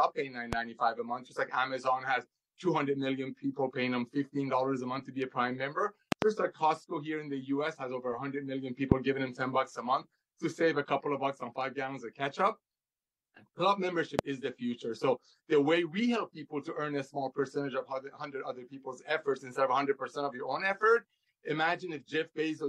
stop paying 9.95 a month, just like Amazon has 200 million people paying them $15 a month to be a Prime member. Just like Costco here in the U.S. has over 100 million people giving them 10 bucks a month to save a couple of bucks on five gallons of ketchup. Club membership is the future. So the way we help people to earn a small percentage of 100 other people's efforts instead of 100% of your own effort. Imagine if Jeff Bezos,